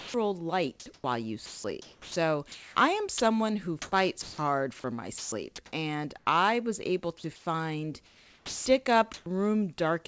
natural light while you sleep. So, I am someone who fights hard for my sleep, and I was able to find stick up room darkening